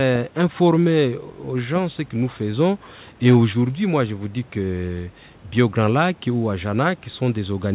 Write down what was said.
euh, informer aux gens ce que nous faisons. Et aujourd'hui, moi, je vous dis que Bio Grand Lac ou Ajana, qui sont des